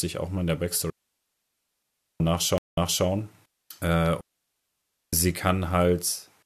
ich auch mal in der Backstory nachschauen. Äh, sie kann halt